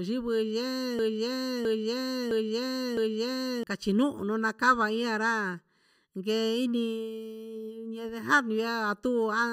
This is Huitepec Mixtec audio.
yingui yé'e kachi nuu nonakava hi ará ñee indi ñenujatonrá tu